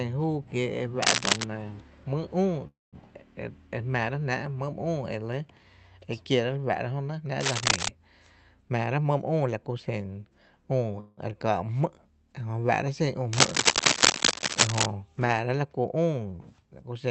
júu kie e fá’tá’ jmýy’ üü e jmⱥⱥ rá’ jnáá’ jmyy’ my üü e kieráá’ re fáá’ra jö nɇ jnáá’ dsa jmíi jmⱥⱥrá’ jmýy’ myn üü la ku xen e re káá’ my jmý’ ejö fáá’ra’ xin üü jmý’ e jö jmⱥⱥra’ la ku üü e kie’ la ku xen